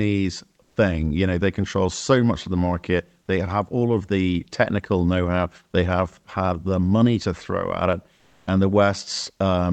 Chinese thing. You know, they control so much of the market. They have all of the technical know-how. They have had the money to throw at it, and the West's um,